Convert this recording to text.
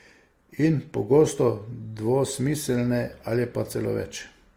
In pogosto dvosmiselne, ali pa celo več.